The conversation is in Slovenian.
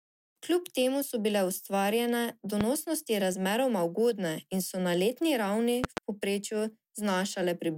Kljub temu so bile ustvarjene donosnosti razmeroma ugodne in so na letni ravni v povprečju znašale